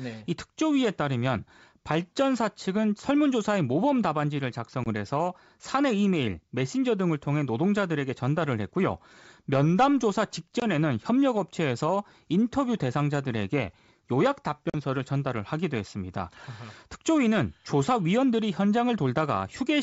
네. 이 특조위에 따르면 발전사 측은 설문조사의 모범 답안지를 작성을 해서 사내 이메일, 메신저 등을 통해 노동자들에게 전달을 했고요. 면담조사 직전에는 협력업체에서 인터뷰 대상자들에게 요약 답변서를 전달을 하기도 했습니다. 특조위는 조사위원들이 현장을 돌다가